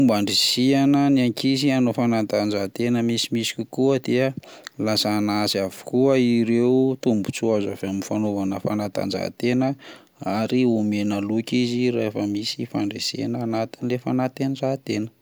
andrisihana ny ankizy hanao fanatanjahantena misimisy kokoa dia lazana azy avokoa ireo tombotsoa azo avy amin'ny fanaovana fanatanjahantena ary omena loka izy rehefa misy fandresena anaty le fanantajahantena.